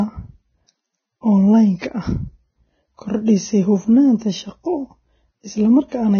online-ka ah, korodhisay hufnaanta shaqo, isla markaana